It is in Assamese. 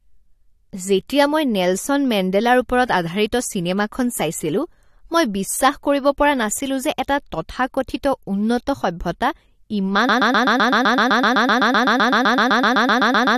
যেতিয়া মই নেলছন মেণ্ডেলাৰ ওপৰত আধাৰিত চিনেমাখন চাইছিলো, মই বিশ্বাস কৰিব পৰা নাছিলো যে এটা তথাকথিত উন্নত সভ্যতা ইমান